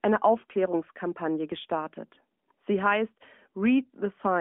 eine Aufklärungskampagne gestartet. Sie heißt Read the